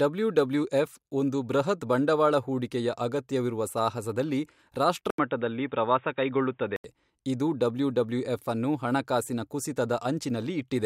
W W F ಒಂದು ಬೃಹತ್ ಬಂಡವಾಳ ಹೂಡಿಕೆಯ ಅಗತ್ಯವಿರುವ ಸಾಹಸದಲ್ಲಿ ರಾಷ್ಟ್ರಮಟ್ಟದಲ್ಲಿ ಪ್ರವಾಸ ಕೈಗೊಳ್ಳುತ್ತದೆ, ಇದು ಡಬ್ಲ್ಯೂ ಡಬ್ಲ್ಯೂ ಎಫ್ ಅನ್ನು ಹಣಕಾಸಿನ ಕುಸಿತದ ಅಂಚಿನಲ್ಲಿ ಇಟ್ಟಿದೆ.